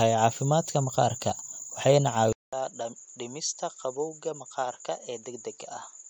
tahay caafimaadka maqaarka waxayna caawisaa dhimista gabowga maqaarka ee degdega ah.